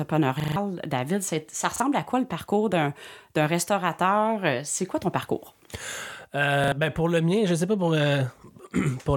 entrepreneurial, David. Ça ressemble à quoi le parcours d'un restaurateur? Euh, c'est quoi ton parcours? Euh, ben pour le mien, je sais pas pour,